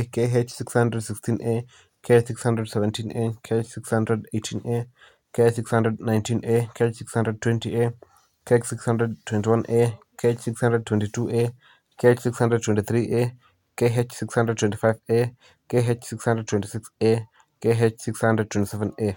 KH600-16A, KH600-17A, KH600-18A, KH600-19A, KH600-20A, KH600-21A, KH600-22A, KH600 23A, KH600-25A, KH600-26A, KH600-27A.